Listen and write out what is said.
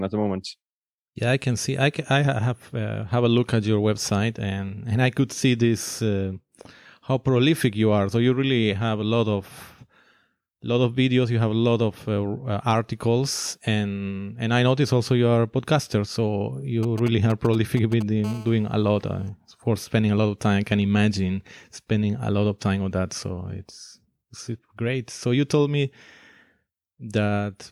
at the moment yeah i can see i can, i have uh, have a look at your website and and i could see this how prolific you are so you really have a lot of lot of videos, you have a lot of uh, uh, articles, and and I notice also you are a podcaster, so you really are prolific in doing a lot. Uh, for spending a lot of time, I can imagine spending a lot of time on that. So it's it's great. So you told me that